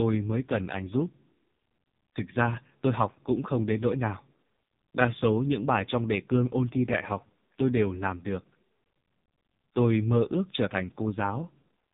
tôi mới cần anh giúp. Thực ra, tôi học cũng không đến nỗi nào. Đa số những bài trong đề cương ôn thi đại học tôi đều làm được. Tôi mơ ước trở thành cô giáo.